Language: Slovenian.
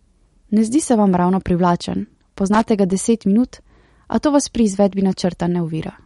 Ne zdi se vam ravno privlačen, poznate ga deset minut, a to vas pri izvedbi načrta ne ovira.